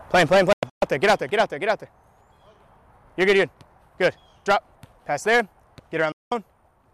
Play him, play him, play him. Get out there, get out there, get out there, get out there. You're good, you're good. Good. Drop. Pass there. Get around cone.